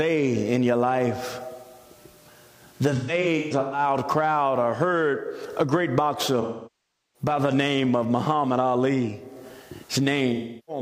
they in your life? The they is a loud crowd. I heard a great boxer by the name of Muhammad Ali. His name, former